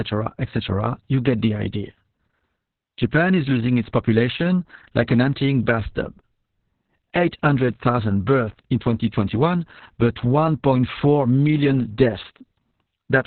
etc., etc. You get the idea. Japan is losing its population like an emptying bathtub. 800,000 births in 2021, but 1.4 million deaths. That's